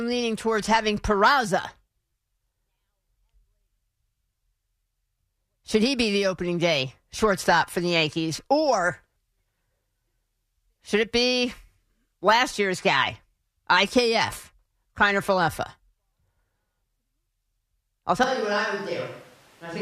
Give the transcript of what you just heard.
leaning towards having Peraza? Should he be the opening day shortstop for the Yankees? Or should it be last year's guy, IKF, Kiner Falefa? I'll tell you what I would do. I think